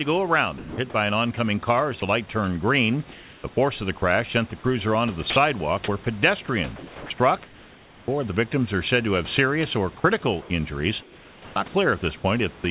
to go around. They were hit by an oncoming car as the light turned green. The force of the crash sent the cruiser onto the sidewalk where pedestrians were struck. Four of the victims are said to have serious or critical injuries. It's not clear at this point if